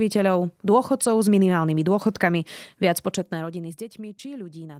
samoživiteľov, dôchodcov s minimálnymi dôchodkami, viac početné rodiny s deťmi či ľudí na